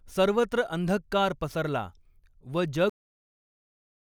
सर्वत्र अंधकार पसरला व जग